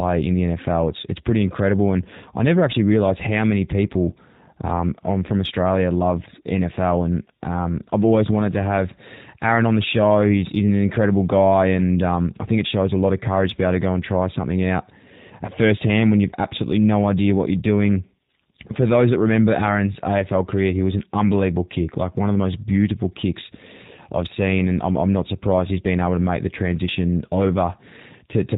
play in the NFL. It's it's pretty incredible, and I never actually realised how many people um, I'm from Australia, loved NFL, and um, I've always wanted to have Arryn on the show. He's, he's an incredible guy, and um, I think it shows a lot of courage to be able to go and try something out at first hand when you've absolutely no idea what you're doing for those that remember Arryn's AFL career, he was an unbelievable kick, like one of the most beautiful kicks I've seen. And I'm, I'm not surprised he's been able to make the transition over to, to